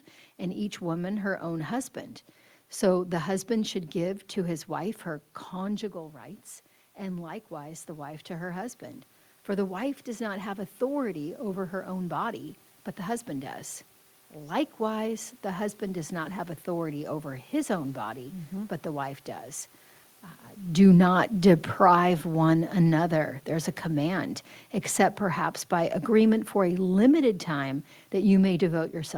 and each woman her own husband. So the husband should give to his wife her conjugal rights, and likewise the wife to her husband. For the wife does not have authority over her own body, but the husband does. Likewise, the husband does not have authority over his own body, mm-hmm. but the wife does do not deprive one another. There's a command, except perhaps by agreement for a limited time that you may devote yourselves